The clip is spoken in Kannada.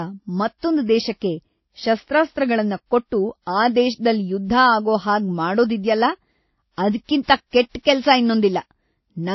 ಮತ್ತೊಂದ್ ದೇಶಕ್ಕೆ ಶಸ್ತ್ರಾಸ್ತ್ರಗಳ್ನ ಕೊಟ್ಟು ಆ ದೇಶ್ದಲ್ ಯುದ್ಧ ಆಗೋ ಹಾಗ್‌ ಮಾಡೋದಿದ್ಯಲ್ಲ, ಅದ್ಕಿಂತ ಕೆಟ್‌ ಕೆಲ್ಸ ಇನ್ನೊಂದಿಲ್ಲ.